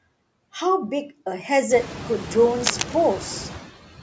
how big a hazard could drones pose